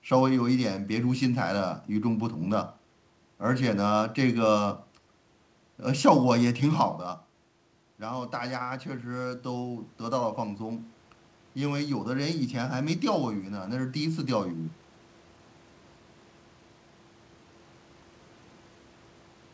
稍微有一点别出心裁的，与众不同的，而且呢，这个呃效果也挺好的。然后大家确实都得到了放松，因为有的人以前还没钓过鱼呢，那是第一次钓鱼。